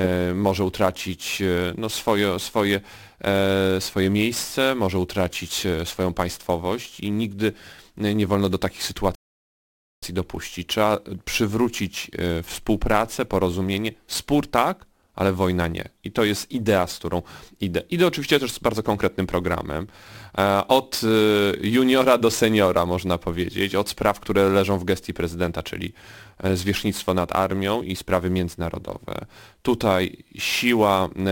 e, może utracić e, no, swoje, swoje, e, swoje miejsce, może utracić swoją państwowość i nigdy nie wolno do takich sytuacji dopuścić. Trzeba przywrócić współpracę, porozumienie, spór tak, ale wojna nie. I to jest idea, z którą idę. Idę oczywiście też z bardzo konkretnym programem. E, od e, juniora do seniora, można powiedzieć, od spraw, które leżą w gestii prezydenta, czyli e, zwierzchnictwo nad armią i sprawy międzynarodowe. Tutaj siła